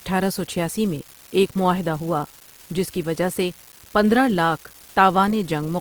اٹھارہ سو چھیاسی میں ایک معاہدہ ہوا جس کی وجہ سے پندرہ لاکھ تاوان جنگ